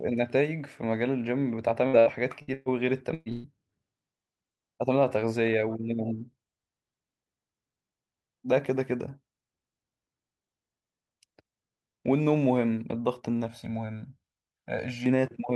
النتائج في مجال الجيم بتعتمد على حاجات كتير قوي غير التمرين بتعتمد على تغذية والنوم ده كده كده والنوم مهم الضغط النفسي مهم آه، الجينات